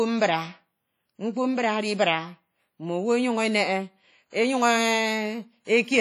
mbra. mkpo mbra edibra mme owu enyuñ enehe. enyuñ ekiene